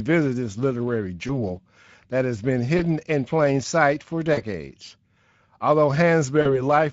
revisit this literary jewel that has been hidden in plain sight for decades. Although Hansberry's life